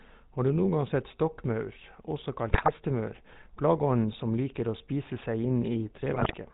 Har du noen gang sett stokkmaur , også kalt hestemaur, plageånden som liker å spise seg inn i treverket?